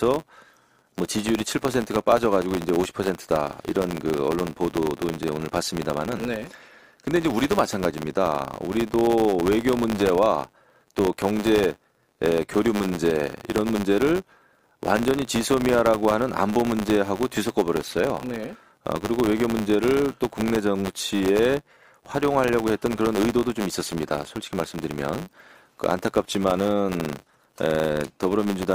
뭐 지지율이 7%가 빠져가지고 이제 50%다 이런 그 언론 보도도 이제 오늘 봤습니다만은. 네. 근데 이제 우리도 마찬가지입니다. 우리도 외교 문제와 또 경제 교류 문제 이런 문제를 완전히 지소미아라고 하는 안보 문제하고 뒤섞어 버렸어요. 네. 아, 그리고 외교 문제를 또 국내 정치에 활용하려고 했던 그런 의도도 좀 있었습니다. 솔직히 말씀드리면 그 안타깝지만은 에, 더불어민주당의